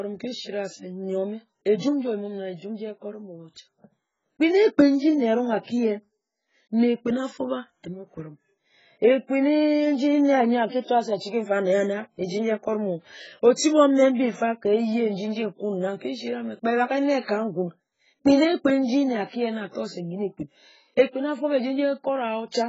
korem, nka si ra ra se, nne omeh, ejum nji oyim m eji ekorem-o, chang. Ekpin ekpin njin nne erong aki yen. Ekpin afobha ehmo korem. Ekpin ni nyor-nyor ayen na se chi gim fa nyor-nyor chigim fa. Otib o-mme mbi nkunna-fa, kpebegenne ka ngun, kpin ekpin nji nne aki yen-na ator se nyenne ekpin. Ekpin afobha eji ekore-o, chang.